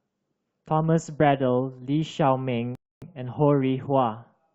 Thomas Braddell Lee Shao Meng and Ho Rih Hwa